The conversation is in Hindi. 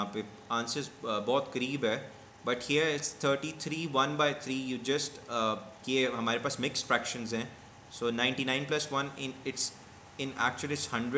पे आंसर्स uh, बहुत करीब है but here it's thirty three one by three you just ये हमारे पास मिक्स फ्रैक्शन हैं so ninety nine plus one in it's in actual it's hundred